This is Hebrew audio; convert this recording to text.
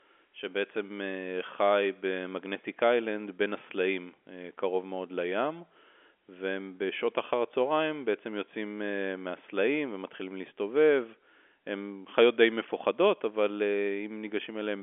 שבעצם חי במגנטיק איילנד בין הסלעים, קרוב מאוד לים, והם בשעות אחר הצהריים בעצם יוצאים מהסלעים ומתחילים להסתובב. הן חיות די מפוחדות, אבל אם ניגשים אליהן